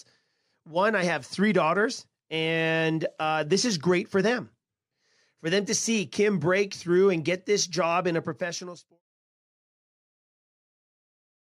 One, I have three daughters, and uh, this is great for them. For them to see Kim break through and get this job in a professional sport is great for girls everywhere.